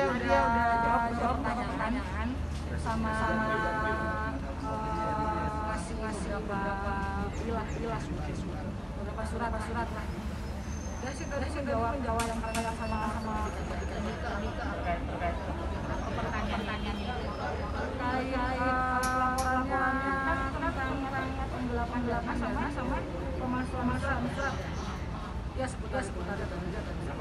Tadi ya udah jawab beberapa pertanyaan sama uh, ngasih beberapa bukti lah, beberapa surat lah Ya sih tadi menjawab apa yang ditanyakan sama penyidik aja. Lebih ke apa? Terkait apa pertanyaannya itu? Terkait uh, pelaporannya kan tentang apa? Penggelapan dana sama pemalsuan surat ya seputar itu aja tadi